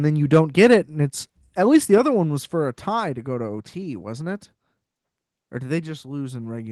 then you don't get it, and it's at least the other one was for a tie to go to OT, wasn't it? Or did they just lose in